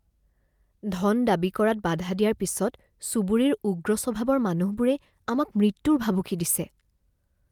ধন দাবী কৰাত বাধা দিয়াৰ পিছত চুবুৰীৰ উগ্ৰ স্বভাৱৰ মানুহবোৰে আমাক মৃত্যুৰ ভাবুকি দিছে